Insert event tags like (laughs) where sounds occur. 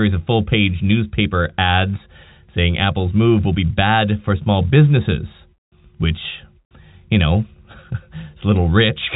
of full page newspaper ads saying Apple's move will be bad for small businesses, which, you know, (laughs) it's a little rich